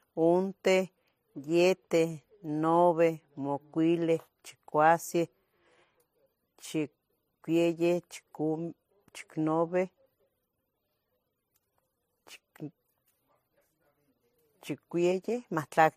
unteh, yeteh, nabih, macuileh, chicuaseh, chicyeyih, chicomeh, chicnabih, chic, chicyeyih, mahtlactli.